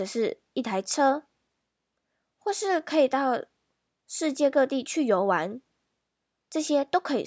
是……一台车，或是可以到世界各地去游玩，这些都可以